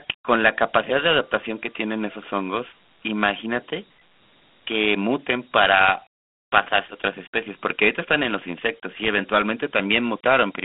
que- con la capacidad de adaptación que tienen esos hongos, imagínate que muten para pasarse a otras especies, porque ahorita están en los insectos y eventualmente también mutaron.